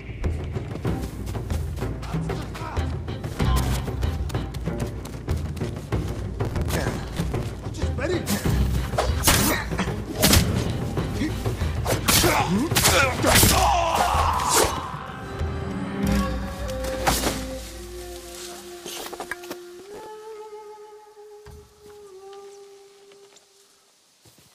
打つんだ